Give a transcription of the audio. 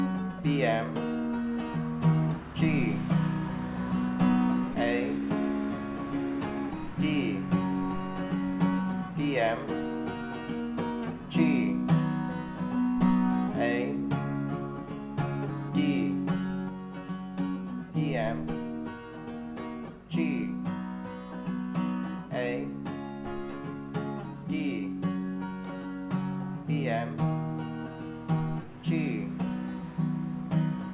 M G